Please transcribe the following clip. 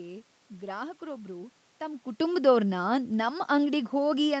ಗ್ರಾಹಕ್ರೊಬ್ರು ತಮ್ ಕುಟುಂಬ್ದೋರ್ನ ನಮ್ ಅಂಗ್ಡಿಗ್ ಹೋಗಿ